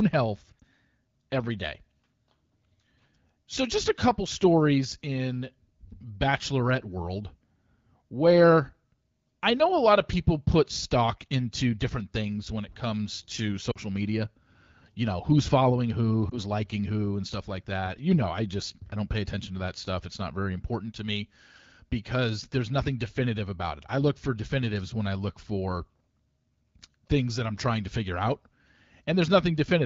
health every day. So, just a couple stories in bachelorette world where I know a lot of people put stock into different things when it comes to social media you know who's following who who's liking who and stuff like that you know i just i don't pay attention to that stuff it's not very important to me because there's nothing definitive about it i look for definitives when i look for things that i'm trying to figure out and there's nothing definitive